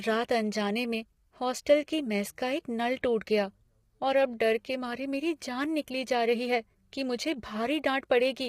रात अनजाने में होस्टल की मेस का एक नल टूट गया और अब डर के मारे मेरी जान निकली जा रही है कि मुझे भारी डांट पड़ेगी।